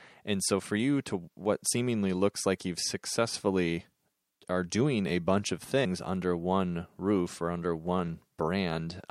And so, for you to what seemingly looks like you've successfully are doing a bunch of things under one roof or under one brand